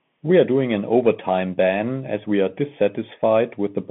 We are doing an overtime ban as we are dissatisfied with the